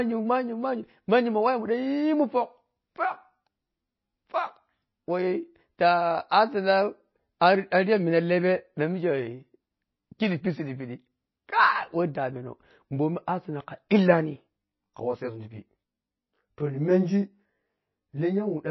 manyu, manyi manyu mmanni ma wawemun van yimun phhok, phok, phok, wai ta arsenal ar anriyamina lebe dan mike kidi pisi ti piɗi kai whei ɗameno mɓomi arsenal ka illani ka wassezun tipi toh ni mengi lenya whe